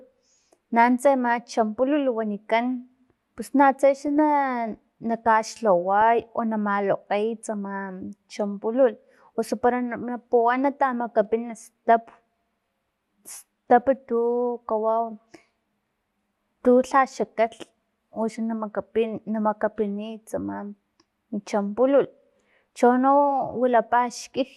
nanutsa tsama champulut wanikan pus natse xa na- na kaxlhaway o na malokgey tsama champulut osu para na puwan nata makapin stap- stapu tu kawau tu lhaxa katlh uxa na makapin na makapiniy tsama min champulul chono wilapa xkijit